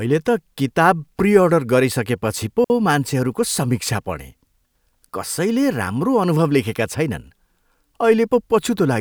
मैले त किताब प्री अर्डर गरिसकेपछि पो मान्छेहरूको समीक्षा पढेँ। कसैले राम्रो अनुभव लेखेका छैनन्! अहिले पो पछुतो